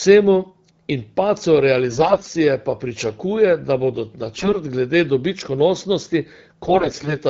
vsemu in padcu realizacije pa pričakuje, da bodo načrt glede dobičkonosnosti konec leta